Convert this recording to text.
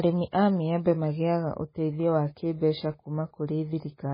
Arĩmi a maembe magĩaga ũteithio wa kĩmbeca kuma kũrĩ thirikari